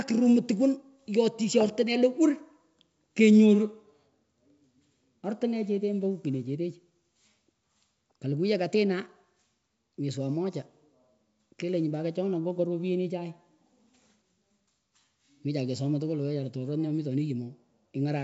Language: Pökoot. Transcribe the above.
kuh muh tkwun yotishah ortineh lewur kenyoruh artinecheteh ombo wikinechetechih kalukuh yeh katinah mweswah moja kelenji pat achonah mekah ropienichay michah kesomah tkwul lah wecharan torot nyomitoninh yim ooh ingarakech